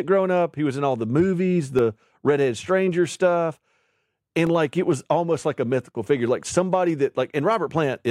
growing up. He was in all the movies, the redhead stranger stuff. And like it was almost like a mythical figure. Like somebody that like and Robert Plant